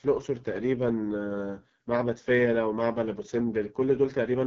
الأقصر تقريبا آه، معبد فيلة ومعبد أبو سمبل كل دول تقريبا